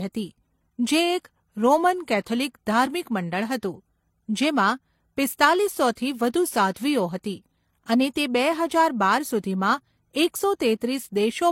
હતી, જે એક રોમન કેથોલિક ધાર્મિક મંડળ હતું, જેમાં પીસ્તાલીસોથી વધુ સાધ્વીઓ હતી અને તે બે હજાર બાર સુધીમાં એકસો તેત્રીસ દેશોમાં